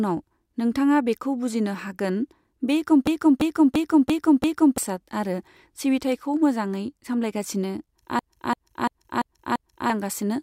उनाव, नोंथाङा बेखौ बुजिनो हागोन बे कम्पानिया बेसाद आरो सिबिथायखौ मोजाङै सामलायगासिनो थैलांगासिनो